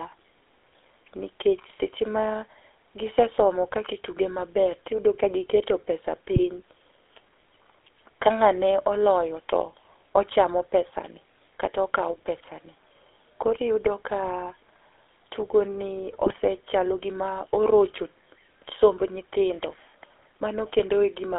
Nikech seche ma gisesomo kakituge maber, tiyudo ka giketo pesa piny. Ka ng'ane oloyo, to ochamo pesani, kata okawo pesan i. Kore iyudo ka tugoni osechalo gima orocho somb nyithindo. Mano kendo e gima,